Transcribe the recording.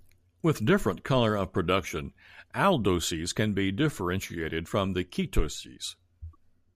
With different color of production, aldoses can be differentiate from the ketoses.